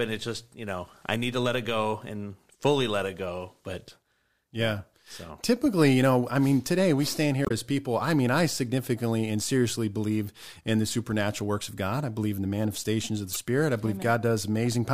It's just you know I need to let it go and fully let it go. But yeah, so typically, you know, I mean, today we stand here as people. I mean, I significantly and seriously believe in the supernatural works of God. I believe in the manifestations of the Spirit. I believe Amen. God does amazing,